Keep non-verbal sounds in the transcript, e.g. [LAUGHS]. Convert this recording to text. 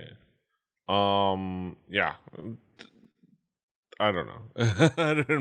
Um. Yeah. I don't know. [LAUGHS] I didn't